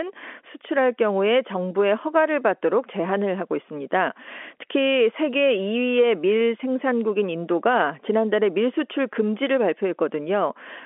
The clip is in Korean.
수출할 경우에 정부의 허가를 받도록 제한을 하고 있습니다. 특히 세계 2위의 밀 생산국인 인도가 지난달에 밀 수출 금지를 발표했거든요.